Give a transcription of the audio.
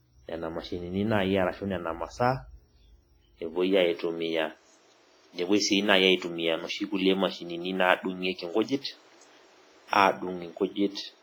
Nena mashinini nai arashu nena masaa, epuoi aitumia. Nepoi si nai aitumia noshi kulie mashinini nadung'ieki nkujit, adung' inkujit